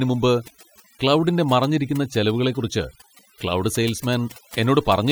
മുമ്പ് ക്ലൗഡിന്റെ മറഞ്ഞിരിക്കുന്ന ചെലവുകളെക്കുറിച്ച് ക്ലൗഡ് സെയിൽസ്മാൻ എന്നോട് പറഞ്ഞേയില്ല.